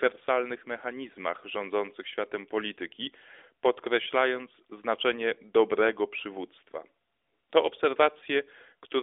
uniwersalnych mechanizmach rządzących światem polityki, podkreślając znaczenie dobrego przywództwa. To obserwacje, które